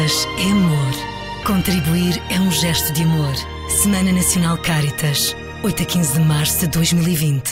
é amor. Contribuir é um gesto de amor. Semana Nacional Caritas, 8 a 15 de março de 2020.